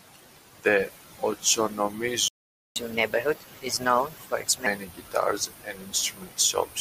The Ochanomizu neighborhood is known for its many guitar and instrument shops.